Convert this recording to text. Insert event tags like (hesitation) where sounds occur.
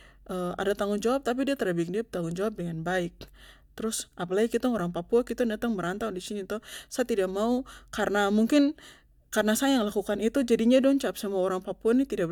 (hesitation) ada tanggung jawab tapi de tra bikin de pu tanggung jawab dengan baik trus apalagi kitong orang papua kita datang merantau disini toh sa tidak mau karna mungkin karna sa yang lakukan itu jadinya dong cap semua orang papua ini tidak